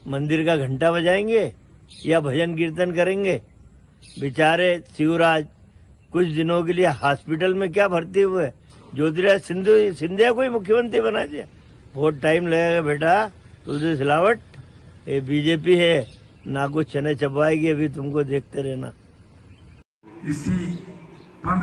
मंदिर का घंटा बजाएंगे या भजन कीर्तन करेंगे बेचारे शिवराज कुछ दिनों के लिए हॉस्पिटल में क्या भर्ती हुए ज्योतिराज सिंधु सिंधिया को ही मुख्यमंत्री बना दिया बहुत टाइम लगेगा बेटा तुलसी सिलावट ये बीजेपी है ना कुछ चने चबाएगी अभी तुमको देखते रहना इसी